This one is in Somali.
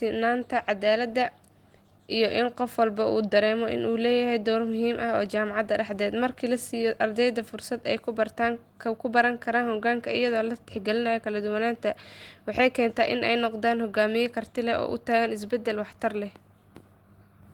sinnaanta, cadaaladda, iyo in qof walba uu dareemo in uu leeyahay door muhiim ah jaamacadda dhexdeeda. Markii la siiyo ardayda fursado ay ku baran karaan hogaanka iyadoo la tixgelinayo kala duwanaanta, waxay keentaa in ay noqdaan hogaamiyeyaal karti leh oo u taagan isbeddel waxtar leh.